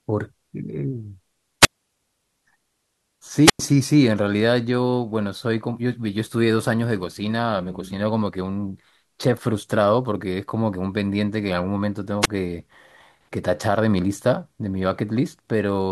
¿Por qué? Sí, sí, sí, en realidad yo, bueno, soy, com- yo, yo estudié dos años de cocina, me cocino como que un chef frustrado porque es como que un pendiente que en algún momento tengo que, que tachar de mi lista, de mi bucket list, pero